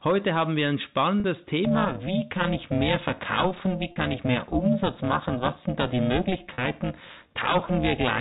Heute haben wir ein spannendes Thema. Wie kann ich mehr verkaufen? Wie kann ich mehr Umsatz machen? Was sind da die Möglichkeiten? Tauchen wir gleich